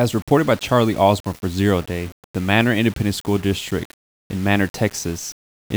As reported by Charlie Osborne for Zero Day, the Manor Independent School District in Manor, Texas,